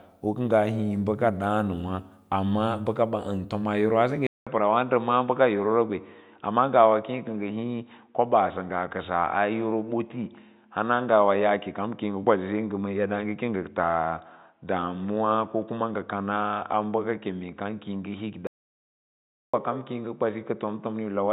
ku nga hii baka danduwa pa bakaba na tomaa yoro fiv aaso fer paeaawa kei sa maa yorora kwe, ama ngawa kei ka nga hii kobasangye a yoro boti hana ngwa yaake kamkiyi kwabi se nga maa evaage ken ga tas damuwa ko kuma nga kanaa bakake kiyo hik wa kam kiyi kwasi paka tanatomni lawa